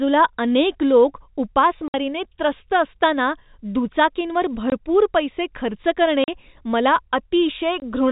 अनेक लोक उपासमारीने त्रस्त असताना दुचाकींवर भरपूर पैसे खर्च करणे मला अतिशय